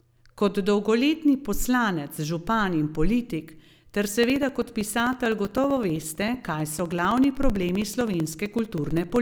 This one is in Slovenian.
Kot dolgoletni poslanec, župan in politik ter seveda kot pisatelj gotovo veste, kaj so glavni problemi slovenske kulturne